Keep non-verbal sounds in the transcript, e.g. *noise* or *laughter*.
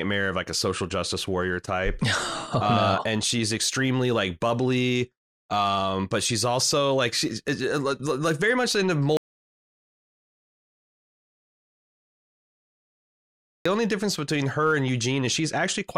nightmare of like a social justice warrior type. *laughs* oh, uh, no. And she's extremely like bubbly um, but she's also like she's uh, uh, like very much in the mold only difference between her and Eugene is she's actually